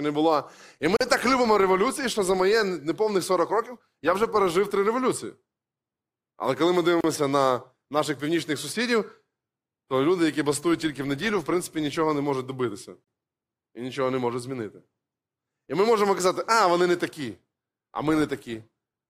не була. І ми так любимо революції, що за моє неповних 40 років я вже пережив три революції. Але коли ми дивимося на наших північних сусідів, то люди, які бастують тільки в неділю, в принципі, нічого не можуть добитися і нічого не можуть змінити. І ми можемо казати, а вони не такі, а ми не такі,